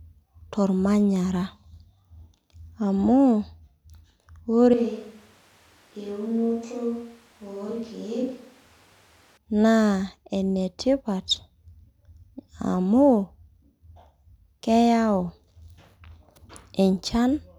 tormanyara. Amuu ore eunoto oorkeek naa enetipat amuu keyau enchan